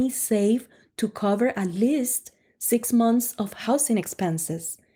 saved to cover at least six months of housing expenses.